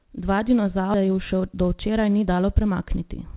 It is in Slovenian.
Dva dinozavra, se ju še do včeraj ni dalo premakniti.